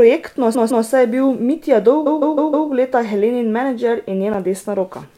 projektno, saj je bil Mitja dolga leta Helenin menedžer in njena desna roka.